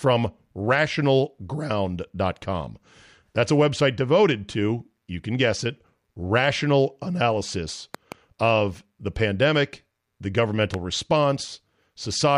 from rationalground.com. That's a website devoted to, you can guess it, rational analysis of the pandemic, the governmental response, societal